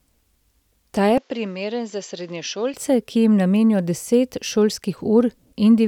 Ta je primeren za srednješolce, ki jim namenijo deset šolskih ur